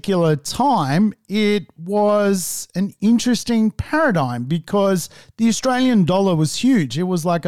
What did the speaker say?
particular time, it was an interesting paradigm because the Australian dollar was huge. It was like a